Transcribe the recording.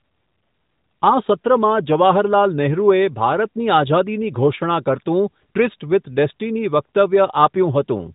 આ સત્રમાં જવાહરલાલ નેહરુએ ભારતની આઝાદીની ઘોષણા કરતું ટ્રીસ્ટ વિથ ડેસ્ટિની વક્તવ્ય આપ્યું હતું.